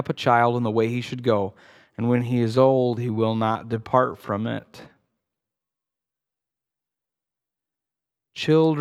up a child in the way he should go and when he is old, he will not depart from it.